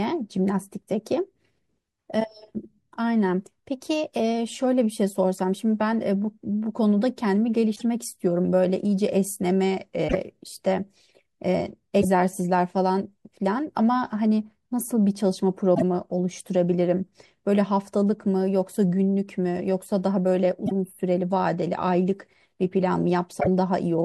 jimnastikteki. E, aynen. Peki e, şöyle bir şey sorsam. Şimdi ben e, bu, bu konuda kendimi geliştirmek istiyorum. Böyle iyice esneme e, işte e, egzersizler falan filan ama hani nasıl bir çalışma programı oluşturabilirim? Böyle haftalık mı yoksa günlük mü yoksa daha böyle uzun süreli vadeli aylık bir plan mı yapsam daha iyi